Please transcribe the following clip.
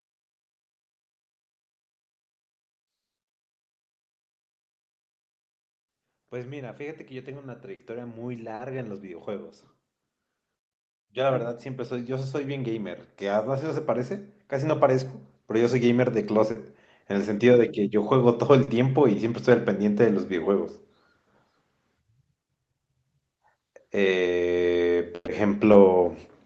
Pues mira, fíjate que yo tengo una trayectoria muy larga en los videojuegos. Yo la verdad siempre soy, yo soy bien gamer, que a no se parece, casi no parezco, pero yo soy gamer de closet, en el sentido de que yo juego todo el tiempo y siempre estoy al pendiente de los videojuegos. Eh, por ejemplo,